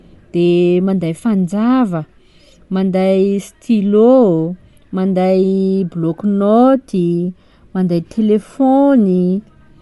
de manday fanjava, manday stylo, manday bloc naoty, manday telefôny,